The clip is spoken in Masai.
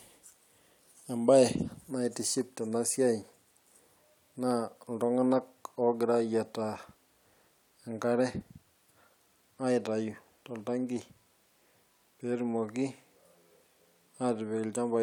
embaye naitiship tena siai naa iltung'anak ogira ayiataa enkare aitayu toltanki petumoki atipik ilchambai